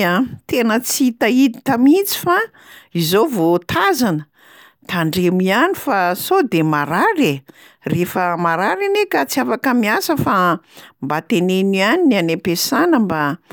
a! Tena tsy hitahita mihitsy fa izao vao tazana. Tandremo ihany fa sao de marary e! Rehefa marary anie ka tsy afaka miasa fa mba teneno ihany ny any am-piasana mba